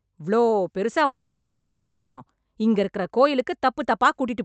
இவ்ளோ பெருசா இங்க இருக்குற கோயிலுக்கு தப்பு தப்பா கூட்டிட்டுப்